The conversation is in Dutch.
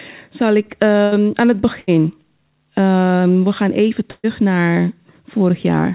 Zal ik ehm, aan het begin, ehm, we gaan even terug naar vorig jaar,